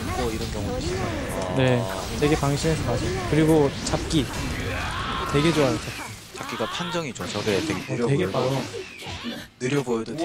맞고 이런 경우도 있어요. 네, 되게 방심해서 맞아. 요 그리고 잡기 되게 좋아요. 잡기. 잡기가 판정이 좋아. 저게 되게 어, 느려 되게 보여도 빨라. 느려 보여도 되게